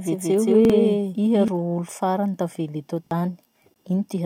Vetsevetseo hoe iha ro olo farany tavela eto antany. Ino ty